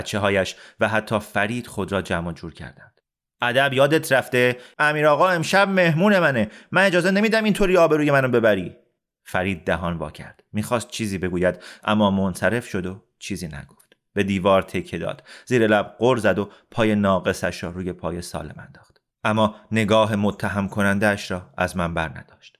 بچه هایش و حتی فرید خود را جمع جور کردند ادب یادت رفته امیر آقا امشب مهمون منه من اجازه نمیدم اینطوری آبروی منو ببری فرید دهان وا کرد میخواست چیزی بگوید اما منصرف شد و چیزی نگفت به دیوار تکه داد زیر لب غر زد و پای ناقصش را روی پای سالم انداخت اما نگاه متهم کنندهاش را از من بر نداشت